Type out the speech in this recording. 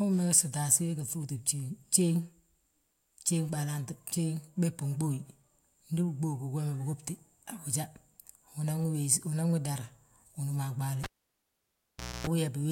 umegesti taasi wegí ŧuuti gjéeŋ, bjéeŋ, bjéeŋ beebi binɓuyi, ndi biɓu gug wembe bigóte, a boja, unan unanwi dar unúma a ɓaale. uwi yaa